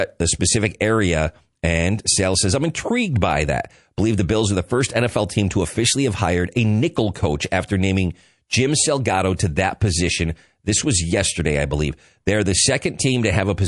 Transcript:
spe- specific area. And Sal says, I'm intrigued by that. Believe the Bills are the first NFL team to officially have hired a nickel coach after naming Jim Salgado to that position. This was yesterday, I believe. They're the second team to have a